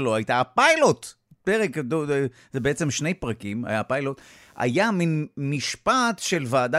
הייתה הפיילוט. פרק, זה בעצם שני פרקים, היה הפיילוט, היה מין משפט של ועדה